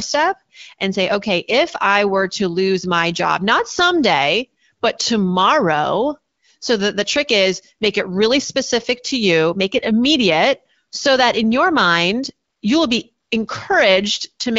doorstep and say, okay, if I were to lose my job, not someday, but tomorrow. So the, the trick is make it really specific to you, make it immediate so that in your mind, you will be encouraged to